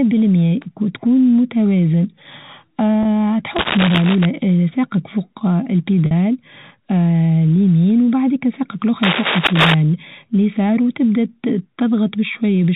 بالمية وتكون متوازن، آآ هتحط مرة لولا آآ ساقك فوق البدال آآ اليمين وبعديكا ساقك الأخرى فوق البدال ليسار وتبدأ تضغط بشوية